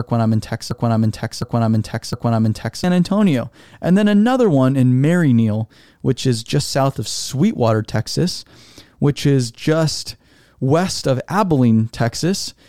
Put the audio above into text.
San Antonio, and then another one in Maryneal, which is just south of Sweetwater, Texas, which is just west of Abilene, Texas,